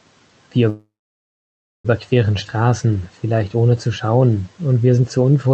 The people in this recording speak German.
Wir überqueren Straßen, vielleicht ohne zu schauen, und wir sind zu